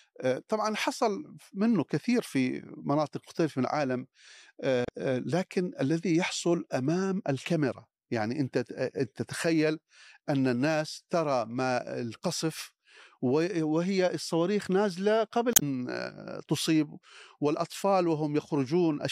آه، طبعا حصل منه كثير في مناطق مختلفة من العالم آه، آه، لكن الذي يحصل أمام الكاميرا يعني أنت تتخيل أن الناس ترى ما القصف وهي الصواريخ نازله قبل ان آه، تصيب والاطفال وهم يخرجون